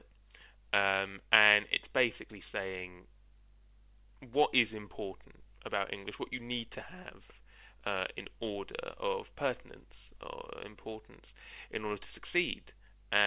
um, and it's basically saying what is important about English, what you need to have uh, in order of pertinence or importance in order to succeed